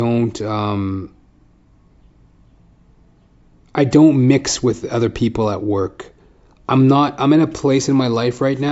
don't. Um, I don't mix with other people at work. I'm not. I'm in a place in my life right